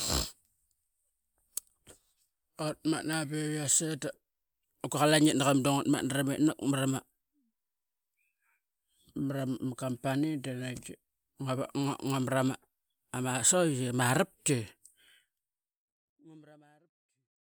uratmatna bevias ee da guaqalioni tnak imadu ngutmat ramitnak namara ma company ngua mara ama a saw qia ama rapki